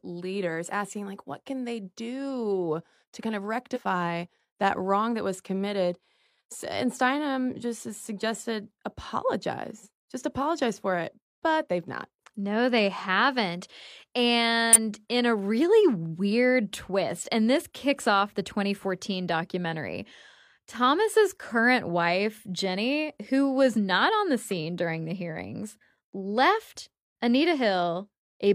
leaders asking, like, what can they do to kind of rectify that wrong that was committed? And Steinem just has suggested apologize, just apologize for it, but they've not. No, they haven't. And in a really weird twist, and this kicks off the 2014 documentary Thomas's current wife, Ginny, who was not on the scene during the hearings, left Anita Hill a